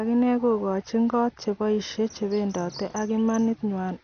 akine kokoki kochi kot, cheboishe, chebedoten ak imanit nywan